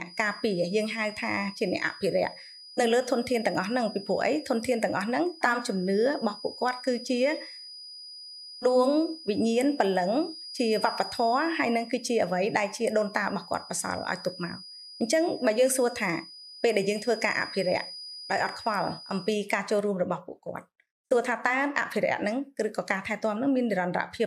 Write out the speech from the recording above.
នកការពារយើងហៅថាជាអ្នកអភិរក្សនៅលើធនធានទាំងអស់ហ្នឹងពីព្រោះអីធនធានទាំងអស់ហ្នឹងតាមជំនឿរបស់ពួកគាត់គឺជាដួងវិញ្ញាណព្រលឹងជាវប្បធម៌ហើយនឹងគឺជាអ្វីដែលជាដូនតារបស់គាត់ប្រសល់ឲ្យទុកមកអញ្ចឹងបើយើងសួរថា ពេលដែលយើងធ្វើការអភិរក្សដោយអត់ខ្វល់អំពីការចូលរួមរបស់ពួកគាត់សួរថាតើអភិរក្សហ្នឹងឬក៏ការថែទាំហ្នឹងមាននិរន្តរភា